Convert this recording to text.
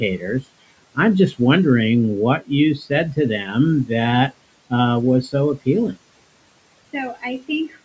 educators. I'm just wondering what you said to them that was so appealing. So I think